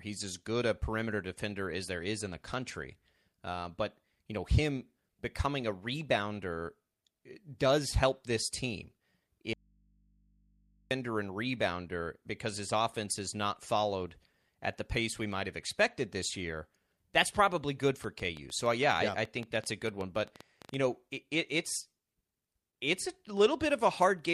He's as good a perimeter defender as there is in the country. Uh, but, you know, him becoming a rebounder eh, does help this team. If defender and rebounder because his offense is not followed at the pace we might have expected this year, that's probably good for KU. So yeah, yeah. I, I, think that's a good one. But you know, it, it, it's it's a little bit of a hard game